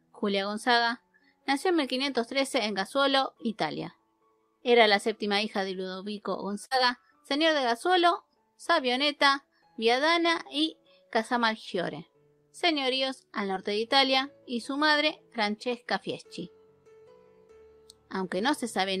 Julia Gonzaga, nació en 1513 en Gasuolo, Italia. Era la séptima hija de Ludovico Gonzaga, señor de Gasuolo, Savioneta, Viadana y Casamaggiore, señoríos al norte de Italia, y su madre, Francesca Fieschi. Aunque no se sabe